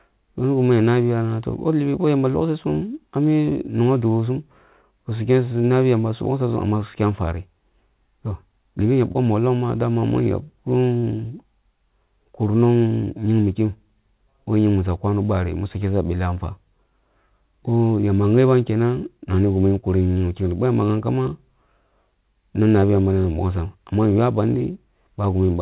kini gimi ya nabiya kina toh, bi libi yamba lok sesum dahmi nighi dugwa sum kisu kenme su nabi yamba su nbongsasum amma su kya fwa ri toh, libi ya bom mollong ma dama yak bon- bonong kyil mikkim ko gying misa musa kya bella fwa boh yamba ghebam kenam na ni gimin kurni mikkim ri, boh yamba ghaba nan nabi yamba nan nbongsam amma ywa bandi ba gimin